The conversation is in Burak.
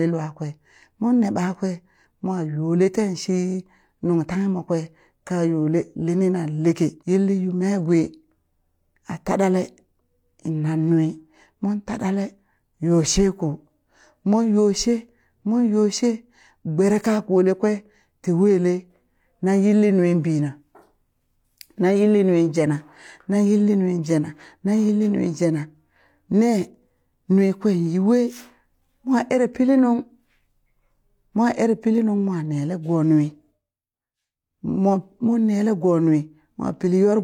lua kwe monne ɓakwe mo yole ten shi nung tanghe mo kwe ka yole linna leke, yilli yu me gwi a taɗale innan nwi mon taɗale yoshe ko mon yoshe mon yoshe gbere ka kole kwe ti wele nan yilli nwi binna na yilli nwi jena na yilli nwi jena na yilli nwi jena ne nwi kwe yi we mo ere pili nung mo ere pili nung mo nele go nwi mo mon nele go nwi mo pili yorgo